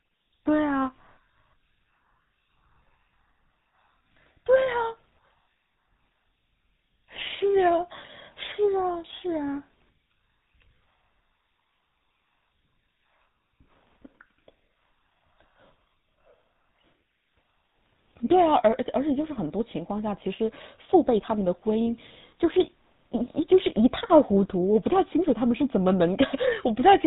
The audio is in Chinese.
对啊，是啊。是啊，是啊，对啊，而而且就是很多情况下，其实父辈他们的婚姻就是一就是一塌糊涂，我不太清楚他们是怎么能够，我不太清